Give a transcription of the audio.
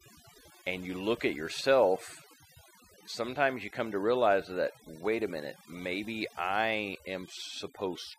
and you look at yourself, sometimes you come to realize that, wait a minute, maybe I am supposed